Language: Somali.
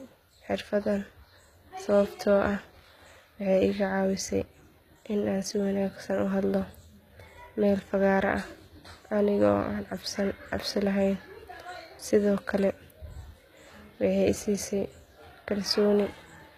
xirfaddan sababtoo ah waxay iga caawisay in aan si wanaagsan ugu hadlo meel fagaare ah aniga oo aan cabsi lahayn sidoo kale waxay i siisay kalsooni